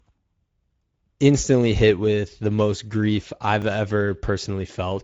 instantly hit with the most grief I've ever personally felt